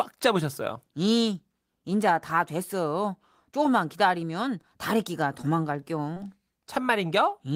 꽉 잡으셨어요. 이, 인자 다 됐어. 조금만 기다리면 다래끼가 도망갈겨. 참말인겨?